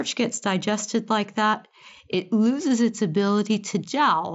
gets digested like that, it loses its ability to gel